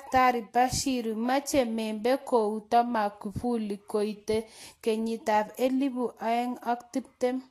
Bashiru mache Membe Kouto Magufuli koite 2020